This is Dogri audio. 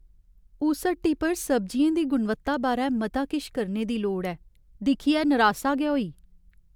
उस हट्टी पर सब्जियें दी गुणवत्ता बारै मता किश करने दी लोड़ ऐ। दिक्खियै नरासा गै होई।